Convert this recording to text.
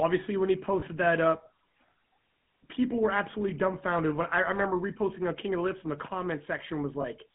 obviously when he posted that up, people were absolutely dumbfounded. When I, I remember reposting on King of the Lifts, and the comment section was like,